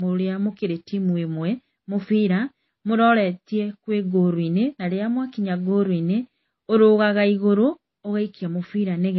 ũrĩa mũkĩrĩ timu ĩmwe mũbira, mũroretie kwĩ [goal] -inĩ na rĩrĩa mwagĩkinya ngũru-inĩ, ũrũgaga na igũrũ ũgaikia mũbira na igũrũ